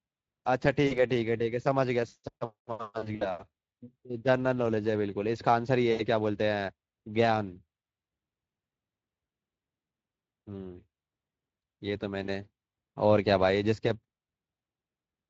अच्छा ठीक है ठीक है ठीक है समझ गया समझ जनरल नॉलेज है बिल्कुल इसका आंसर ये है क्या बोलते हैं ज्ञान हम्म ये तो मैंने और क्या भाई जिसके